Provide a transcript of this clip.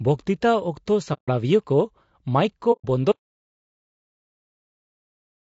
ᱵᱚᱠᱛᱤᱛᱟ ᱚᱠᱛᱚ ᱥᱟᱯᱲᱟᱣᱤᱭᱟᱹᱠᱚ ᱢᱟᱭᱤᱠ ᱠᱚ ᱵᱚᱱᱫᱚ